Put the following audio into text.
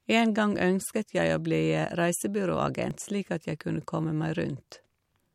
En gang ønsket jeg å bli reisebyråagent, slik at jeg kunne komme meg rundt.